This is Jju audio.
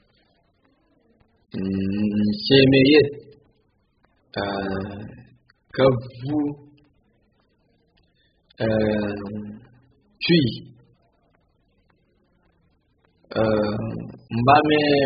nji mii a̱yet ka̱bvwu cai nba mi